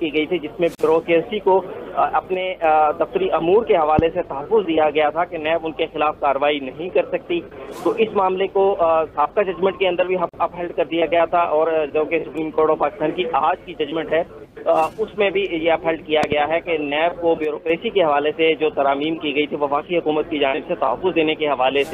کی گئی تھی جس میں بیوروکریسی کو اپنے دفتری امور کے حوالے سے تحفظ دیا گیا تھا کہ نیب ان کے خلاف کارروائی نہیں کر سکتی تو اس معاملے کو سابقہ ججمنٹ کے اندر بھی اپ ہیلڈ کر دیا گیا تھا اور جو کہ سپریم کورٹ آف پاکستان کی آج کی ججمنٹ ہے اس میں بھی یہ پھلٹ کیا گیا ہے کہ نیب کو بیوروکریسی کے حوالے سے جو ترامیم کی گئی تھی وفاقی حکومت کی جانب سے تحفظ دینے کے حوالے